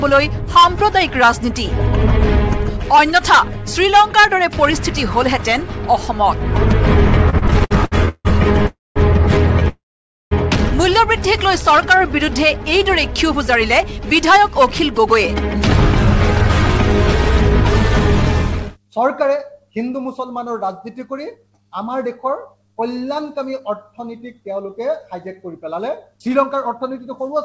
পেলাবলৈ সাম্প্ৰদায়িক ৰাজনীতি অন্যথা শ্ৰীলংকাৰ দৰে পৰিস্থিতি হলহেঁতেন অসমত মূল্যবৃদ্ধিক লৈ চৰকাৰৰ বিৰুদ্ধে এইদৰে ক্ষোভ উজাৰিলে বিধায়ক অখিল গগৈয়ে চৰকাৰে হিন্দু মুছলমানৰ ৰাজনীতি কৰি আমাৰ দেশৰ কল্যাণকামী অৰ্থনীতিক তেওঁলোকে হাইজেক কৰি পেলালে শ্ৰীলংকাৰ অৰ্থনীতিটো সৰু